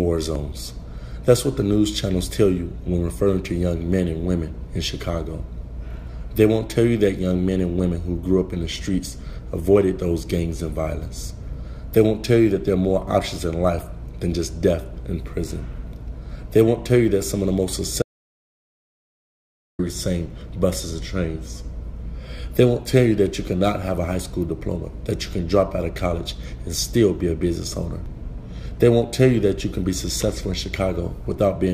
war zones. That's what the news channels tell you when referring to young men and women in Chicago. They won't tell you that young men and women who grew up in the streets avoided those gangs and violence. They won't tell you that there are more options in life than just death and prison. They won't tell you that some of the most successful very same buses and trains. They won't tell you that you cannot have a high school diploma, that you can drop out of college and still be a business owner. They won't tell you that you can be successful in Chicago without being